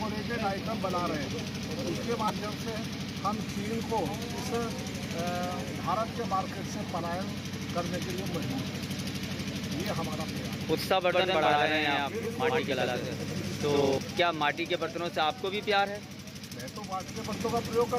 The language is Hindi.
डेकोरेटेड आइटम बना रहे हैं उसके माध्यम से हम चीन को इस भारत के मार्केट से पलायन करने के लिए मजबूर है ये हमारा प्यार उत्साह वर्धन बढ़ा रहे हैं आप माटी कला से तो क्या माटी के बर्तनों से आपको भी प्यार है मैं तो माटी के बर्तनों का प्रयोग